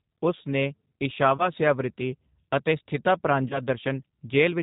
ਉਸ ਨੇ 'ਈਸ਼ਾਵਾਸਿਆਵ੍ਰਿਤੀ' ਅਤੇ 'ਸਥਿਤਾਪ੍ਰਾਂਜਾ ਦਰਸ਼ਨ' ਜੇਲ੍ਹ